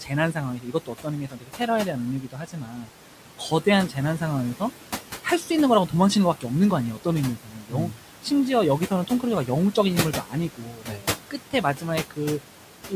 재난 상황에서 이것도 어떤 의미에서 는 되게 테러에 대한 은유기도 하지만 거대한 재난 상황에서 할 수 있는 거라고 도망치는 것밖에 없는 거 아니에요. 어떤 의미에서는 영 음. 심지어 여기서는 톰 크루즈가 영웅적인 인물도 아니고 네. 끝에 마지막에 그